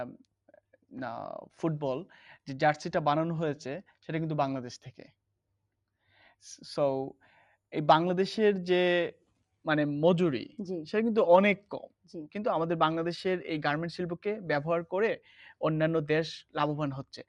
football যে জার্সিটা বানানো হয়েছে সেটা কিন্তু বাংলাদেশ থেকে সো এই বাংলাদেশের যে মানে মজুরি সেটা কিন্তু অনেক কম কিন্তু আমাদের বাংলাদেশের এই গার্মেন্ট শিল্পকে ব্যবহার করে অন্যান্য দেশ লাভবান হচ্ছে